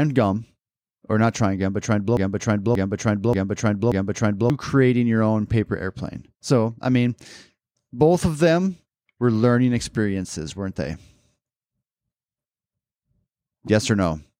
gum or not trying gum, but trying to blow creating your own paper airplane. So, I mean, both of them were learning experiences, weren't they? Yes or no?